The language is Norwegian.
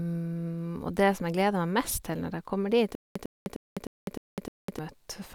Og det som jeg gleder meg mest til når jeg kommer dit, det møte